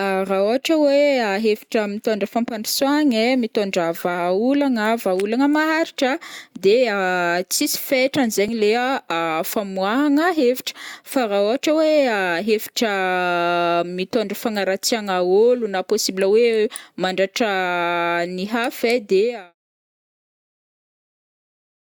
raha ohatra hoe hevitra mitondra fampandroasoagna ai, mitondra vahaolagna, vahaolagna maharitra, de tsisy fetrany zaigny leha famoahagna hevitra fa raha ohatra hoe hevitra mitondra fagnaratsiagna ôlo na possible hoe mandratra ny hafa ai, de tokony asiagna fetrany zaigny leha famoahagna